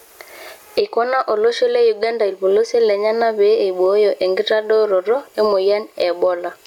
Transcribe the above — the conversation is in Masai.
Eikona olosho le Uganda ilpolosien lenyana pee eibooyo enkitadaroto emoyian e Ebola.